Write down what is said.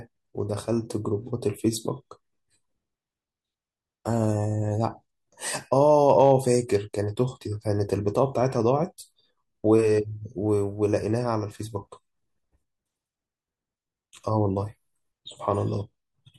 ودخلت جروبات الفيسبوك آه لا اه اه فاكر كانت اختي كانت البطاقه بتاعتها ضاعت و... و... ولقيناها على الفيسبوك اه والله سبحان الله